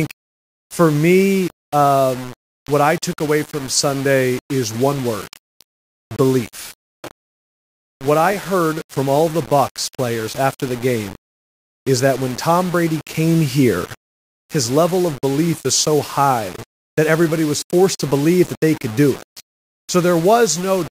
for me, um, what I took away from Sunday is one word belief. What I heard from all the Bucks players after the game is that when Tom Brady came here, his level of belief is so high that everybody was forced to believe that they could do it. So there was no